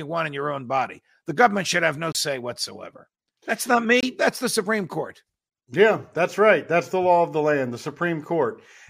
you want in your own body. The government should have no say whatsoever. That's not me. That's the Supreme Court. Yeah, that's right. That's the law of the land, the Supreme Court.